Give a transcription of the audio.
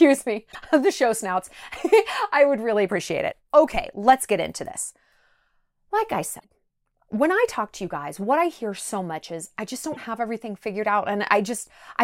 excuse me, the show snouts. I would really appreciate it. Okay, let's get into this. Like I said, when I talk to you guys, what I hear so much is I just don't have everything figured out. And I just, I